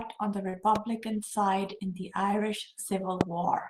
on the Republican side in the Irish Civil War.